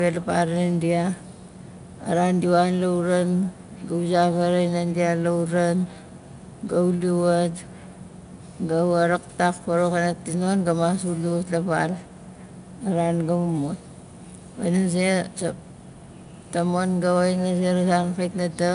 be la para nandia a ran di wan lauran ga uza vaaraxai nandia lauran ga wuli wat ga wa raktak farauwak zonon ga mas wuli wat la val a ran ga mumut wana ze tamon gai woxin a zera zan kait na daxa